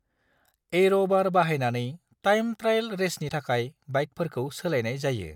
Air' बार बाहायनानै time trial रेसनि थाखाय बाइकफोरखौ सोलायनाय जायो।